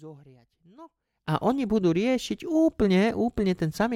zohriať. No a oni budú riešiť úplne, úplne ten samý